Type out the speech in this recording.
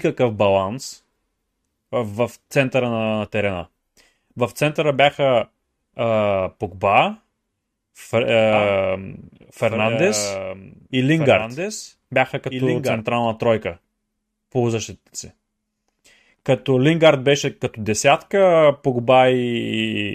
баланс в, в центъра на, на терена. В центъра бяха а, Погба, Фер, а, Фернандес и Лингард. Бяха като централна тройка полузащитници. Като Лингард беше като десятка, Погба и